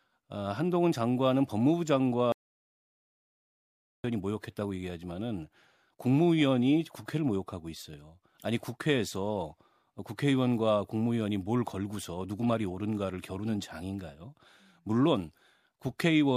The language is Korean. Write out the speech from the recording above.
아, 한동훈 장관은 법무부 장관을 국회의원이 모욕했다고 얘기하지만은 국무위원이 국회를 모욕하고 있어요. 아니 국회에서 국회의원과 국무위원이 뭘 걸고서 누구 말이 옳은가를 겨루는 장인가요? 물론 국회의원의